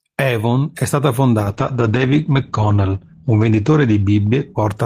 Avon è stata fondata da David McConnell, un venditore di Bibbie porta